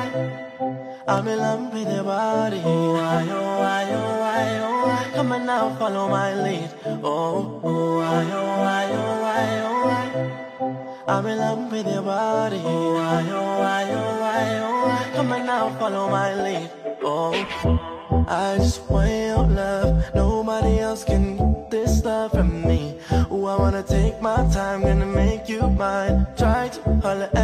I'm in love with your body. Oh, oh, oh, oh, why oh, why oh, why? oh. Come on now, follow my lead. Oh, oh, why oh, why oh, why? oh. I'm in love with your body. Oh, why oh, why oh, why? oh. Come on now, follow my lead. Oh, I just want your love. Nobody else can get this love from me. Oh, I wanna take my time, gonna make you mine. Try to holler at